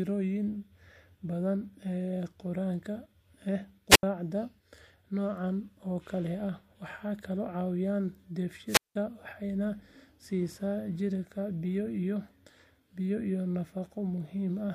jirrooyin badan quraacda noocan oo kale ah waxay kaloo caawisaa dheefshiidka waxayna siisaa jidhka biyo iyo nafaqo muhiim ah